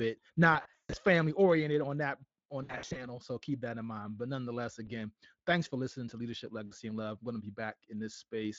bit, not as family oriented on that on that channel. So keep that in mind. But nonetheless, again, thanks for listening to Leadership, Legacy, and Love. I'm going to be back in this space